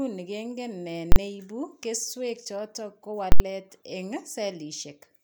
nguni kingen nee ne ibu keswek choton ko walet en selishek